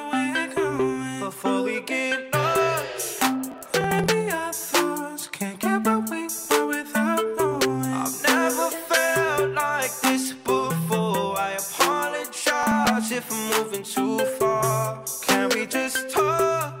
we're going Before we get lost And be our thoughts Can't get what we without knowing I've never felt like this before I apologize if I'm moving too far Can we just talk?